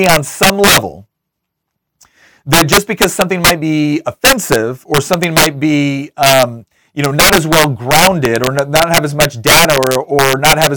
on some level that just because something might be offensive or something might be um, you know not as well grounded or not have as much data or, or not have